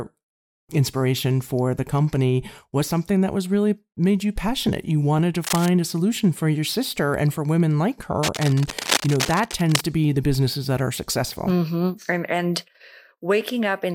inspiration for the company was something that was really made you passionate. You wanted to find a solution for your sister and for women like her. And, you know, that tends to be the businesses that are successful. Mm-hmm. And, and, waking up in